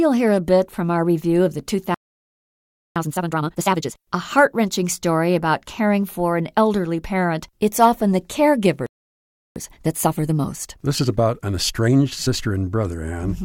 you'll hear a bit from our review of the 2007 drama The Savages, a heart wrenching story about caring for an elderly parent. It's often the caregivers that suffer the most. This is about an estranged sister and brother, Anne.